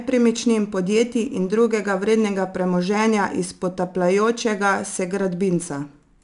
nepremičnin, podjetij in drugega vrednega premoženja iz potapljajočega se gradbinca.